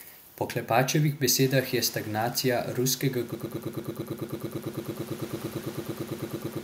Po Klepačevih besedah je stagnacija ruskega